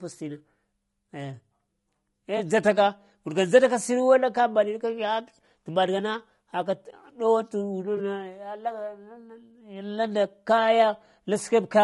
pəs t'ina ndzata ka ndzata shəriwa a sliya t’ gwaɗ ŋgana haka dow t’ undu na ha laŋ laŋ laŋ nda kaya sab